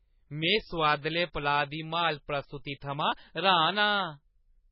में सोआदलै पलाऽ दी म्हाल प्रस्तुति थमां र्‌हान आं।